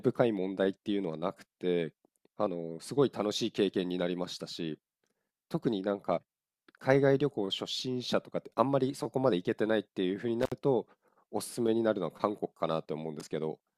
深い問題っていうのはなくて、あの、すごい楽しい経験になりましたし、特になんか海外旅行初心者とかってあんまりそこまで行けてないっていう風になると、おすすめになるのは韓国かなって思うんですけど、